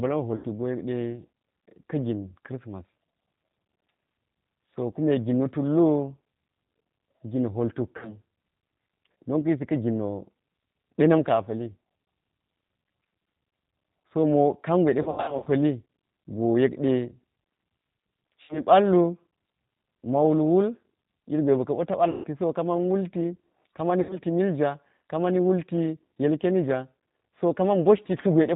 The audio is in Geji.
ba̱la̱n hwoltuk go yek de ka̱ gin kir simas, so kume ginwu tulluwu gin hwol tuk don ka̱ yisi ka̱ ginwo de na̱m so mo kangwe depa ama̱ pa̱li go yek ɗe ɓal wul wul ilgwe bika̱ ɓo taba ti sowu ka man walti ka mani wulti mil jwa ka mani wulti yilkeni jwa, so ka man mɓesti tlo gwe